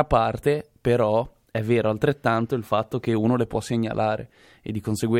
parte, però, è vero altrettanto il fatto che uno le può segnalare e di conseguenza